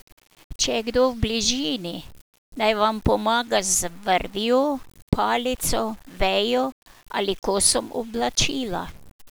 Če je kdo v bližini, naj vam pomaga z vrvjo, palico, vejo ali kosom oblačila.